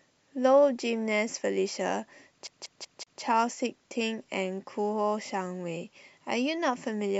Low Jimenez Felicia Chau Sik Ting and Kouo Shang Wei are you not familiar